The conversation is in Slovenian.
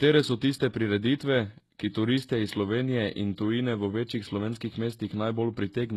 Katere so tiste prireditve, ki turiste iz Slovenije in tujine v večjih slovenskih mestih najbolj pritegnejo?